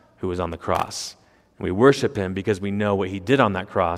who was on the cross. we worship him because we know what he did on that cross,